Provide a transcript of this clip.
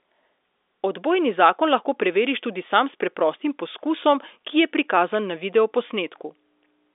Odbojni zakon lahko preveriš tudi sam s preprostim poskusom, ki je prikazan na videoposnetku.